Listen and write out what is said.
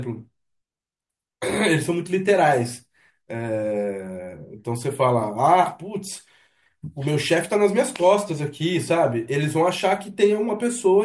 eles são muito literais. É, então você fala, ah, putz. O meu chefe tá nas minhas costas aqui, sabe? Eles vão achar que tem uma pessoa